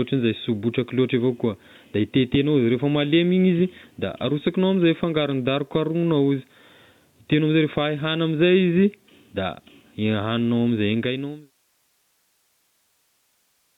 mihoatra an'izay sy ho botraky loatra avao koa da hitetegnao izy, rehefa malemy igny izy da arosakignao amizay fangarony da arokaronignao izy, hitegnao amizay rehefa hay hagny amizay izy da hay hagnignao amizay, hingainao amizay izy afaka asiagnao sira raha ohatry hoe